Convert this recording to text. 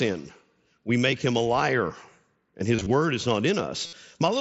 sinned, we make him a liar and his word is not in us. My little